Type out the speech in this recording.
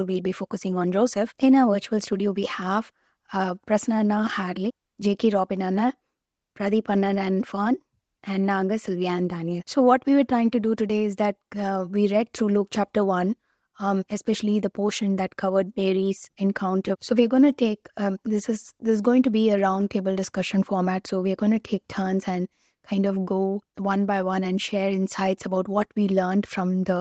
we'll be focusing on Joseph. In our virtual studio, we have uh, Prasanna Hadley. ஜேகி Robin அண்ணன் பிரதீப் அண்ணன் and ஃபான் and Nanga, Sylvia, and Daniel. So, what we were trying to do today is that uh, we read through Luke chapter 1, um, especially the portion that covered Mary's encounter. So, we're going to take um, this is this is going to be a roundtable discussion format. So, we're going to take turns and kind of go one by one and share insights about what we learned from the